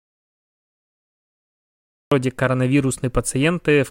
вроде коронавирусные пациенты в